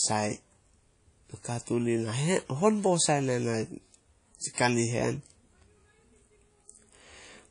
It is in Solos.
sai. Nakatuun ni ih na hon sai bo ne na tsi kanihen.